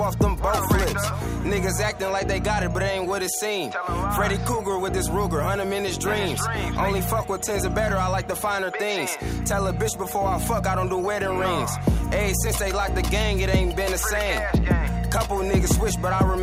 off them boat flips. Niggas acting like they got it, but ain't what it seems. Freddy Krueger with this Ruger, hunt him in his dreams. Only fuck with tens and better, I like the finer things. Tell a bitch before I fuck, I don't do wedding rings. Hey, since they locked the gang, it ain't been the same. Couple niggas switch, but I